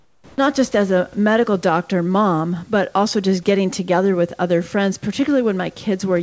not just as a medical doctor mom, but also just getting together with other friends, particularly when my kids were